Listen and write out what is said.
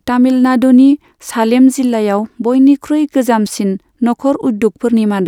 तामिलनाडुनि सालेम जिल्लायाव बयनिख्रुइ गोजामसिन नखर उद्य'गफोरनि मादाव